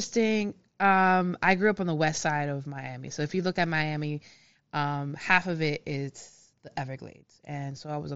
interesting. Um, I grew up on the west side of Miami. So if you look at Miami, um, half of it is the Everglades, and so I was